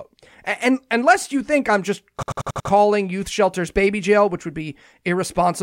And unless you think I'm just calling youth shelters baby jail, which would be irresponsible